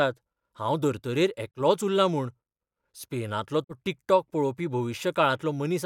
हांव धर्तरेर एकलोंच उल्लां म्हूण. स्पेनांतलो टिकटॉक पळोवपी भविश्य काळांतलो मनीस